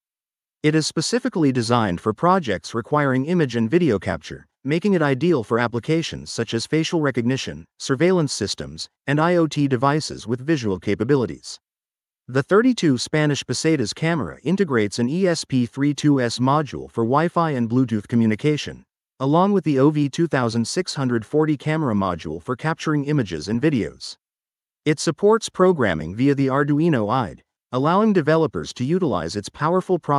It is specifically designed for projects requiring image and video capture, making it ideal for applications such as facial recognition, surveillance systems, and IoT devices with visual capabilities. The 32 Spanish Pesetas camera integrates an ESP32S module for Wi-Fi and Bluetooth communication, along with the OV2640 camera module for capturing images and videos. It supports programming via the Arduino IDE, allowing developers to utilize its powerful